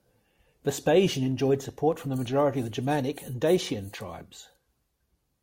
Vespasian enjoyed support from the majority of the Germanic and Dacian tribes.